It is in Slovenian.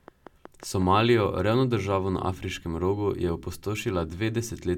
Somalijo, revno državo na Afriškem rogu, je opustošila dve desetletji